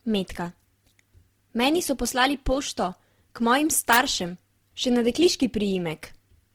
Metka: "Meni so poslali pošto, k mojim staršem, še na dekliški priimek.